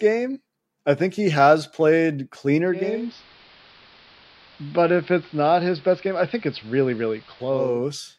game. I think he has played cleaner games. But if it's not his best game, I think it's really really close.